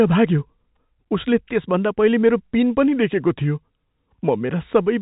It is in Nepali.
भाग्यो। उसले त्यसभन्दा पहिले मेरो पिन पनि देखेको थियो। म मेरा सबै